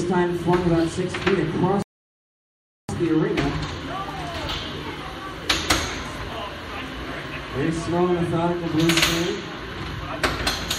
time flung about six feet across the arena. Very slow, methodical blue thing.